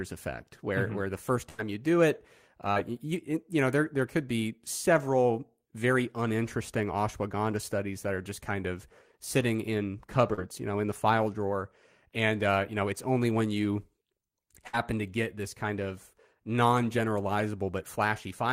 effect, where, mm-hmm. where the first time you do it, uh, you, you know, there, there could be several very uninteresting ashwagandha studies that are just kind of sitting in cupboards, you know, in the file drawer. And, uh, you know, it's only when you happen to get this kind of non generalizable but flashy